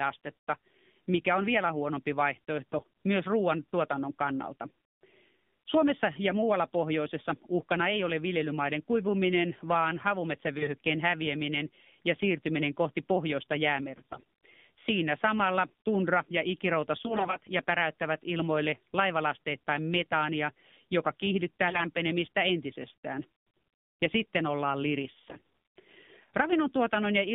astetta, mikä on vielä huonompi vaihtoehto myös ruoan tuotannon kannalta. Suomessa ja muualla pohjoisessa uhkana ei ole viljelymaiden kuivuminen, vaan havumetsävyöhykkeen häviäminen ja siirtyminen kohti pohjoista jäämerta. Siinä samalla tundra ja ikirouta sulavat ja päräyttävät ilmoille laivalasteittain metaania, joka kiihdyttää lämpenemistä entisestään. Ja sitten ollaan lirissä. Ravinnontuotannon ja